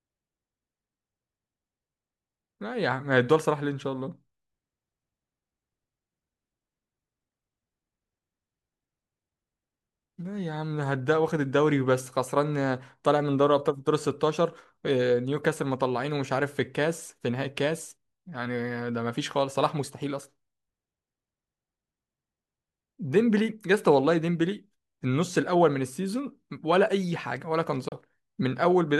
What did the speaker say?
لا يا عم هيدوها لصلاح ليه إن شاء الله لا يا عم هدا واخد الدوري بس خسران آه، طالع من دوري الأبطال في الدور ال 16 آه، نيوكاسل مطلعينه مش عارف في الكاس في نهائي الكاس يعني آه، ده مفيش خالص صلاح مستحيل أصلا ديمبلي يا اسطى والله ديمبلي النص الاول من السيزون ولا اي حاجه ولا كان ظاهر من اول بدايه